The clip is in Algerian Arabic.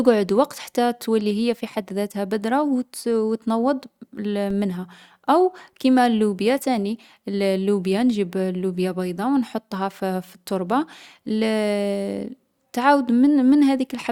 تقعد وقت حتى تولي هي في حد ذاتها بذرة وتس-تنوض ل-منها. أو كيما اللوبيا تاني، ال-لوبيا نجيب اللوبيا بيضة و نحطها ف-في التربة تعاود من من هاديك الحبة